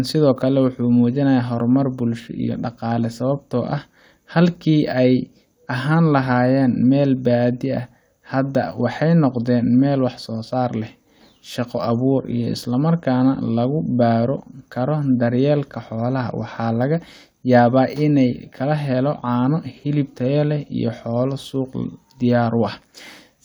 wuxuu mujinaya waxaa laga yaba in ee kala helo cano iyo hilib tayo leh iyo xola suqu diyar u ah,